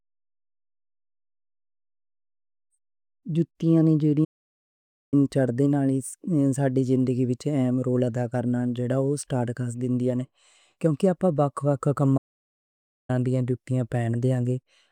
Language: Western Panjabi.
جتیاں نے جیڑیاں دن چڑھ دین دیاں تے ساڈی زندگی وچ اہم رول ادا کردیاں نیں، جیڑا اوہ سٹارٹ کر دیندیاں نیں۔ کیونکہ آپا وکھ وکھ کاماں طرح دیاں جتیاں پہن دے آں۔